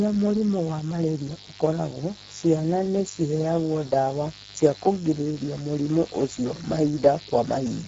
mũrimũ wa malaria ũkoragwo, ciana nĩ ciheagwo ndawa cia kũgirĩrĩria mũrimũ ũcio mahinda kwa mahinda.